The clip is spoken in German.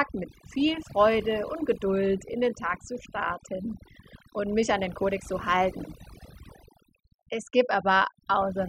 mit viel Freude und Geduld in den Tag zu starten und mich an den Kodex zu halten. Es gibt aber außer